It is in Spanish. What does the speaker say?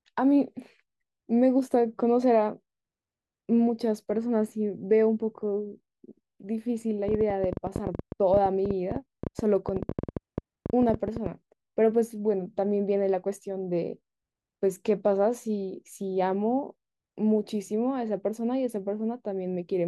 a mí me gusta conocer a muchas personas y veo un poco difícil la idea de pasar toda mi vida solo con una persona. Pero pues bueno, también viene la cuestión de pues, ¿qué pasa si, si amo muchísimo a esa persona y esa persona también me quiere